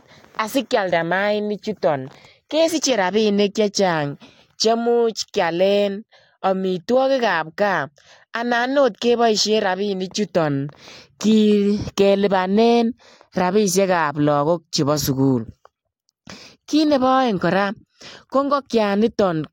asi kialda maanichuton kesiche rabiinik che chang chemuch kialen amitwogikab gaa anan ot keboisien rabiinichuton kelipanen rabiisiekab lagok chebo sukul, kiit nebo aeng kora ko ngokianiton